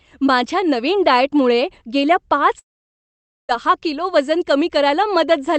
माझ्या नवीन डाएटमुळे गेल्या पाच दहा किलो वजन कमी करायला मदत झाली